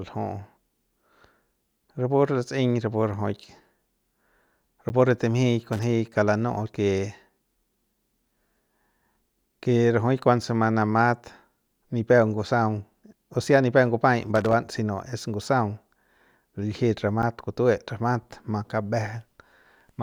ljuꞌu rapu latsꞌeiñ rapu rajuik rapu re timjik kunji kauk lanuꞌu porke ke rajuik kuanse manamat nipep ngusaung o sea nipep ngupaꞌai mbaruan si no es ngusaung liljit ramat kutuet ramat ma kabeje ma